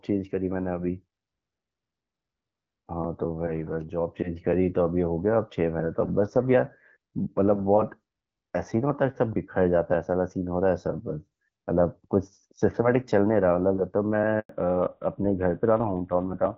change करी मैंने अभी हाँ तो वही बस जॉब चेंज करी तो अभी हो गया अब छह महीने तो बस अब यार मतलब बहुत सीन होता है सब बिखर जाता है ऐसा वाला सीन हो रहा है सब बस मतलब कुछ सिस्टमेटिक चल नहीं रहा मतलब जब तक मैं अ, अपने घर पे था ना होम टाउन में था